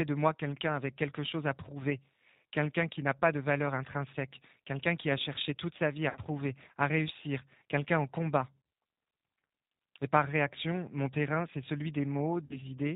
de moi quelqu'un avec quelque chose à prouver, quelqu'un qui n'a pas de valeur intrinsèque, quelqu'un qui a cherché toute sa vie à prouver, à réussir, quelqu'un en combat. Et par réaction, mon terrain, c'est celui des mots, des idées,